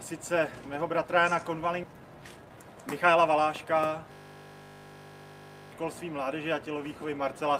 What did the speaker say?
sice mého na Konvalinku, Michaela Valáška školství mládeže a tělovýchovy Marcela